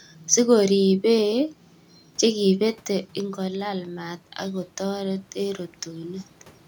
sikoribik chekibete ingolaal maat ak kotoret en rutunet.